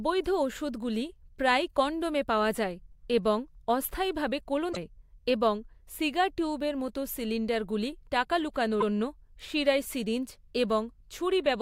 অবৈধ ওষুধগুলি প্রায়ই কনডমে পাওয়া যায় এবং অস্থায়ীভাবে কোলনে হয়, এবং সিগার টিউবের মতো সিলিন্ডারগুলি টাকা লুকানোর জন্য, শিরায় সিরিঞ্জ এবং ছুরি